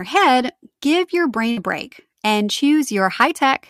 head, give your brain a break and choose your high tech